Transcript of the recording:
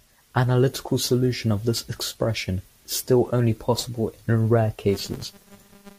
Analytical solution of this expression is still only possible in rare cases.